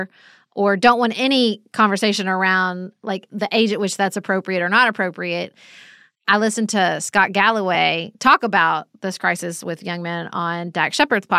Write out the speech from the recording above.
or don't want any conversation around like the age at which that's appropriate or not appropriate. I listened to Scott Galloway talk about this crisis with young men on Dax Shepard's